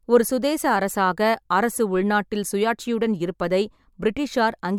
ஒரு சுதேச அரசாக, அரசு உள்நாட்டில் சுயாட்சியுடன் இருப்பதை பிரிட்டிஷார்